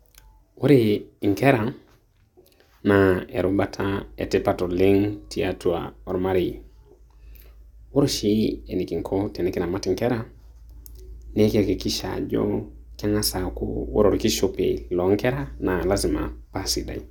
Ore inkera, naa erubata e tipat oleng tiatua olmarei. Ore oshi enekingo tene kiramat inkera, nekiakikisha ajo ore olkishopi loonkera na lazima paa sidai,